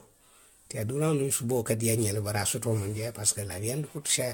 tiya duuraŋo niŋ suboo ka diiyaa nňe le bari a sotoo maŋ diiyaa parisiko la wiyaandi kuti seeri,